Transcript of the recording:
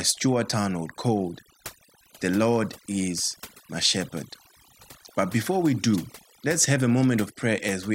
Stuart Townend called The Lord is My Shepherd. But before we do, let's have a moment of prayer as we